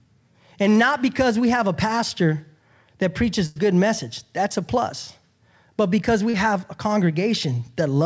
And not because we have a pastor that preaches a good message, that's a plus, but because we have a congregation that